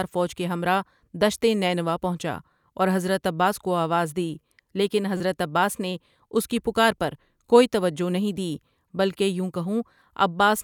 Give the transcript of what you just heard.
فوج کے همراه دشت نینوا پهنچا، اورحضرت عباسؑ کو آواز دی لیکن حضرت عباس ؑنے اس کی پکار پر کوٍئی توجہ نہیں دی بلکہ یوں کہوں عباس